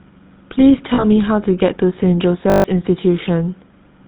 Please Tell Me How to get to Saint Joseph's Institution